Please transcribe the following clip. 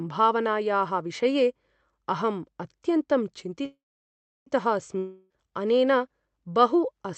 सम्भावनायाः विषये अहम् अत्यन्तं चिन्तितः अस्मि; अनेन बहु